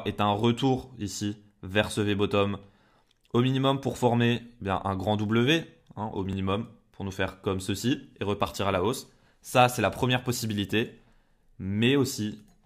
est un retour ici vers ce V-bottom au minimum pour former eh bien, un grand W, hein, au minimum, pour nous faire comme ceci et repartir à la hausse. Ça, c'est la première possibilité. Mais aussi,